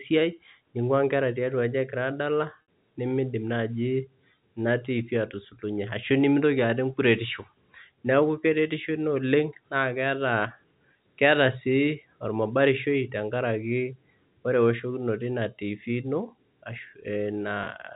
esiaai, ning'uaa inkera tiatu aji egira aadala, nemeidim naaji ina tifii atusulunye ashu nimintoki aata enkuretisho. Naaku keretisho ina oleng, naa keata, keata sii olmubarishoi tengaraki ore oshokinoto eina tifii ino ashu ina